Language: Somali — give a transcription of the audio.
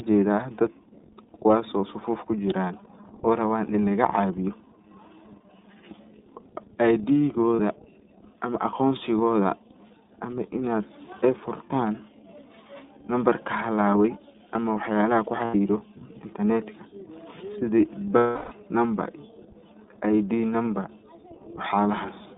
ujeda dad kuwas oo safuf kujiran oo raban in lagacabiyo aydigodha ama aqonsigodha ama inad ay furtan number kahalabe ama waxyalaha kuxariro intanedka sidhi bank number, ID number wax yalahas.